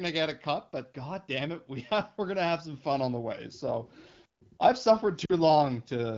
to get a cup, but god damn it, we have, we're going to have some fun on the way. So I've suffered too long to